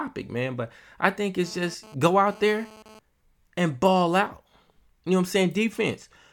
topic, man, but I think it's just go out there and ball out. You know what I'm saying? Defense.